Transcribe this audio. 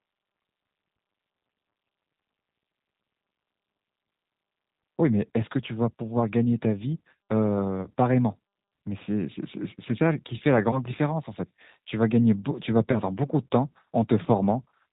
Oui, mais est-ce que tu vas pouvoir gagner ta vie euh, pareillement? Mais c'est c'est- c'est- c'est ça qui fait la grande différence en fait. Tu vas gagner, beau- tu vas perdre beaucoup de temps en te formant.